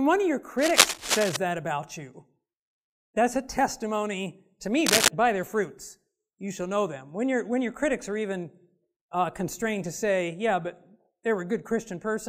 one of your critics says that about you, that's a testimony to me that by their fruits you shall know them. When your when your critics are even uh, constrained to say, "Yeah, but they were a good Christian person,"